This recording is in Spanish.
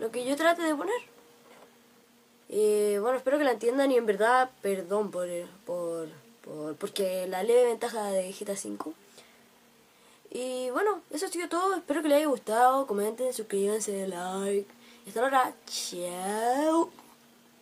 lo que yo trate de poner eh, bueno espero que la entiendan y en verdad perdón por por porque la leve ventaja de GTA 5. Y bueno, eso ha sido todo. Espero que les haya gustado. Comenten, suscríbanse, like. Y hasta ahora, chao.